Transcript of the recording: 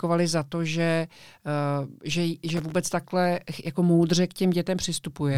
děkovali za to, že, že, že vůbec takhle jako moudře k těm dětem přistupuje